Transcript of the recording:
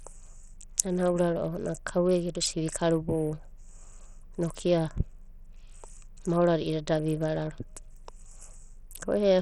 Nana aura ro'ava a'ana kau egeda osi vikarubou inoku ia maorada i'ida da isa vararo ko ea